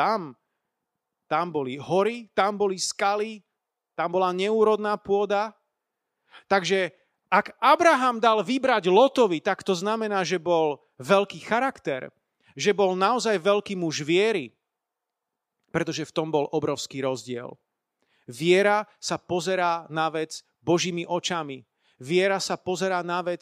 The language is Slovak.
tam, tam boli hory, tam boli skaly, tam bola neúrodná pôda. Takže ak Abraham dal vybrať Lotovi, tak to znamená, že bol veľký charakter že bol naozaj veľký muž viery, pretože v tom bol obrovský rozdiel. Viera sa pozerá na vec Božími očami. Viera sa pozerá na vec